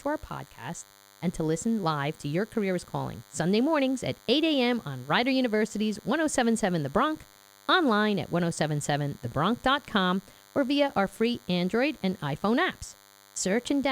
to our podcast and to listen live to Your Career is Calling Sunday mornings at 8 a.m. on Rider University's 1077 The Bronx, online at 1077thebronx.com, or via our free Android and iPhone apps. Search and